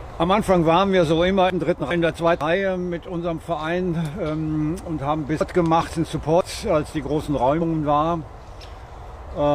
am Anfang waren wir so immer in der zweiten, dritten Reihe mit unserem Verein ähm, und haben ein bisschen Support gemacht, als die großen Räumungen waren.